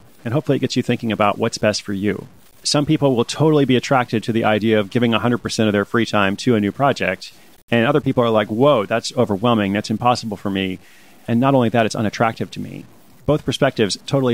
and hopefully it gets you thinking about what's best for you. Some people will totally be attracted to the idea of giving 100% of their free time to a new project, and other people are like, whoa, that's overwhelming. That's impossible for me. And not only that, it's unattractive to me. Both perspectives, totally